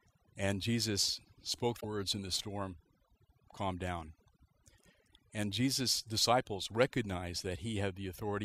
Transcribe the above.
And Jesus spoke words, and the storm calmed down. And Jesus' disciples recognized that he had the authority